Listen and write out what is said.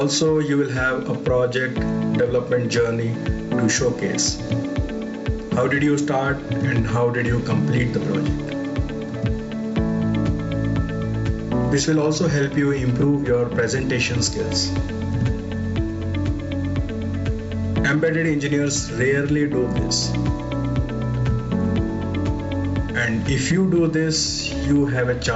Also, you will have a project development journey to showcase. How did you start and how did you complete the project? This will also help you improve your presentation skills. Embedded engineers rarely do this. And if you do this, you have a